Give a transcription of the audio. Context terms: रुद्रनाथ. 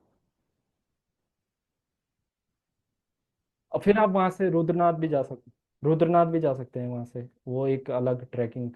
और फिर आप वहाँ से रुद्रनाथ भी जा सकते रुद्रनाथ भी जा सकते हैं वहाँ से वो एक अलग ट्रैकिंग